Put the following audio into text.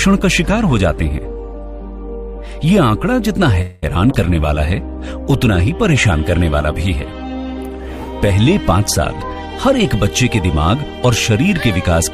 का शिकार हो जाते हैं यह आंकड़ा जितना हैरान करने वाला है उतना ही परेशान करने वाला भी है पहले पांच साल हर एक बच्चे के दिमाग और शरीर के विकास